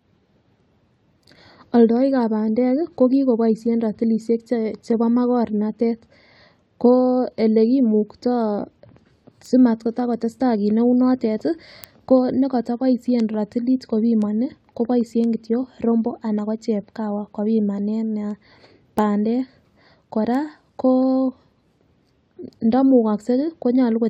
Oldoik kab pandek kii ko kikoboishen rotilishek che chebo makornatet ko olekimukto simatakotesta kit neu notet tii ko nekoto boishet rotilit kopomoni koboishen kityok rombo anan ko chepkawa kopimanen pandek. Koraa ko ndomukoksei konyolu